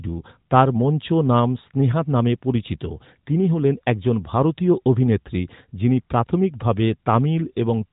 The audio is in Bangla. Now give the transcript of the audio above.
তাঁর মঞ্চ নাম স্নেহা নামে পরিচিত। তিনি হ’লেন এক জন ভারতীয় অভিনেত্রী, যিনি প্রাথমিক ভাবে তামিল এবং